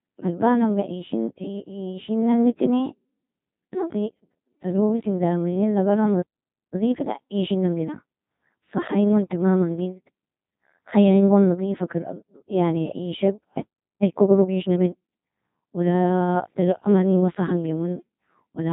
Ghalbaan'anga ishin ishinan'nekini nadif talowosin damenen agara, nadifila ishinan gena. Sahaingon timamangin, hayaingon nadifkir yani ishag ay kogorog ishnamen. Wala amanin wasakhangimun, wala